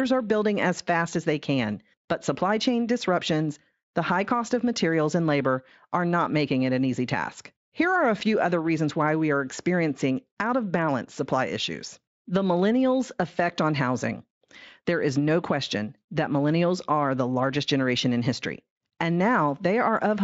are building as fast as they can, but supply chain disruptions, the high cost of materials and labor are not making it an easy task. Here are a few other reasons why we are experiencing out of balance supply issues. The millennials' effect on housing. There is no question that millennials are the largest generation in history, and now they are of